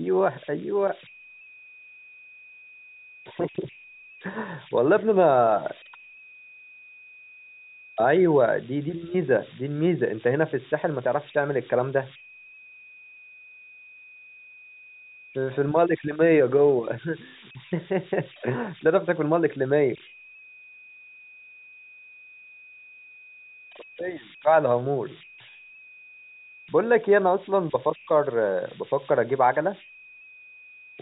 ايوه ايوه والله يا ابني انا ايوه دي دي الميزه دي الميزه انت هنا في الساحل ما تعرفش تعمل الكلام ده في في الميه الاقليميه جوه تلاقي نفسك في الميه الاقليميه فين قاع الهامور بقول لك ايه انا اصلا بفكر بفكر اجيب عجله